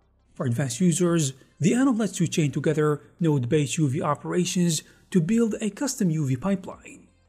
For advanced users, the add-on lets you chain together node-based UV operations to build a custom UV pipeline.